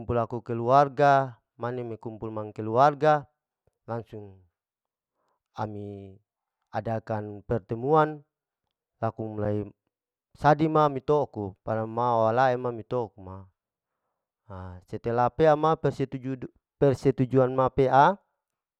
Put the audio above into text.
kumpul aku keluarga, mane me kumpul mang keluarga, langsung ami adakan pertemuan, laku mulai sadi ma metoku paremawalae ma metoku ma, ha setelah pea ma persutujud-persutujuan ma pea,